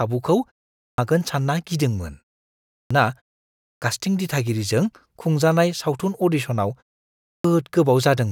खाबुखौ गोमागोन सान्ना गिदोंमोन, मानोना कास्टिं दिथागिरिजों खुंजानाय सावथुन अ'डिशनाव जोबोद गोबाव जादोंमोन।